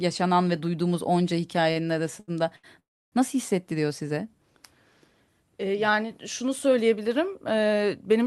yaşanan ve duyduğumuz onca hikayenin arasında nasıl hissettiriyor size? Ee, yani şunu söyleyebilirim ee, benim